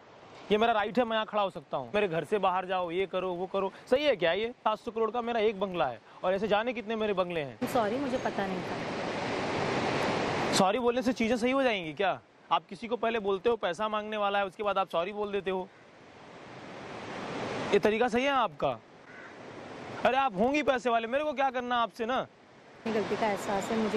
ये मेरा राइट है मैं यहाँ खड़ा हो सकता हूँ मेरे घर से बाहर जाओ ये करो वो करो सही है क्या ये सात सौ करोड़ का मेरा एक बंगला है और ऐसे जाने कितने मेरे बंगले हैं सॉरी मुझे पता नहीं था सॉरी बोलने से चीज़ें सही हो जाएंगी क्या आप किसी को पहले बोलते हो पैसा मांगने वाला है उसके बाद आप सॉरी बोल देते हो ये तरीका सही है आपका अरे आप होंगी पैसे वाले मेरे को क्या करना आपसे ना अपनी गलती का एहसास है मुझे